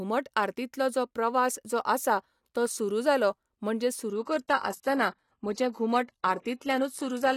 घुमट आरतींतलोे जो प्रवास जो आसा तो सुरू जालो म्हणजे सुरू करता आसतना म्हजें घुमट आरतींतल्यानूच सुरू जाल्लें